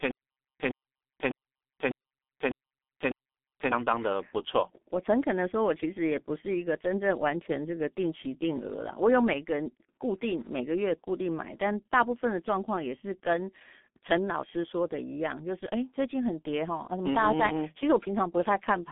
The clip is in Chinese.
便相当的不错。我诚恳的说，我其实也不是一个真正完全这个定期定额了，我有每个固定每个月固定买，但大部分的状况也是跟。陈老师说的一样，就是哎，最近很跌哈啊！怎么大家在？其实我平常不太看